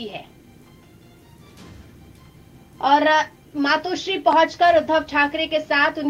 है और मातोश्री पहुंचकर उद्धव ठाकरे के साथ उनके